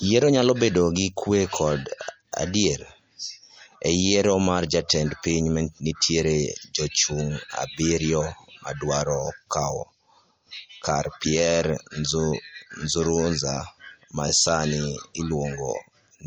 "Yiero nyalo bedo gi kwe kod adiera "E yiero mar jatend piny nitie jochung' abirio madwaro kawo kar Pierre Nkuruziza ma sani iluongo